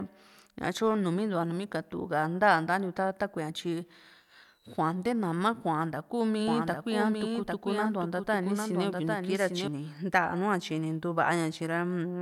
a chiñu numintu, numikatu taa tantu ta kuea chi kua tee naama kua takuumi kuia tuku, tuku a tuva tataa tixini uni uni kiji ra chini ta'a nua chi tuvaya chinira unn